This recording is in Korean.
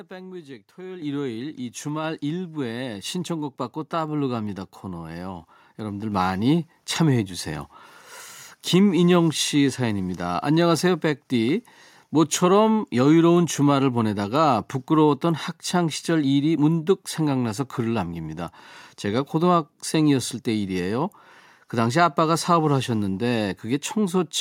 백뮤직 토요일 일요일 이 주말 일부에 신청곡 받고 따블로 갑니다 코너예요. 여러분들 많이 참여해 주세요. 김인영 씨 사연입니다. 안녕하세요 백디. 모처럼 여유로운 주말을 보내다가 부끄러웠던 학창 시절 일이 문득 생각나서 글을 남깁니다. 제가 고등학생이었을 때 일이에요. 그 당시 아빠가 사업을 하셨는데 그게 청소차